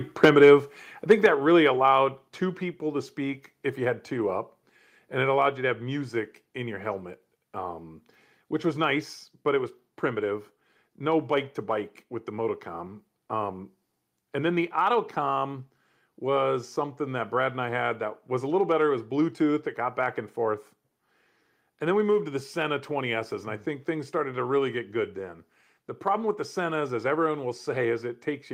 primitive. I think that really allowed two people to speak if you had two up, and it allowed you to have music in your helmet, um, which was nice, but it was primitive. No bike to bike with the motocom. Um, and then the autocom was something that Brad and I had that was a little better. It was Bluetooth. It got back and forth. And then we moved to the Sena 20Ss, and I think things started to really get good then. The problem with the Senas, as everyone will say, is it takes